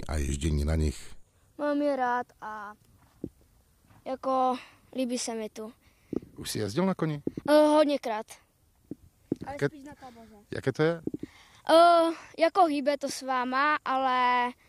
a ježdění na nich. Mám je rád a jako líbí se mi tu. Už jsi jezdil na koni? Eh, hodněkrát. Jaké, jaké to je? Uh, jako hýbe to s váma, ale